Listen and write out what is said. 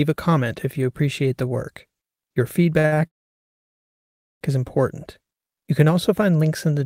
leave a comment if you appreciate the work. Your feedback is important. You can also find links in the